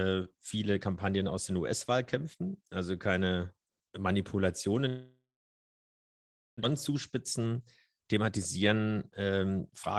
äh, viele Kampagnen aus den US-Wahlkämpfen. Also keine Manipulation in schon zuspitzen, thematisieren, ähm, Fragen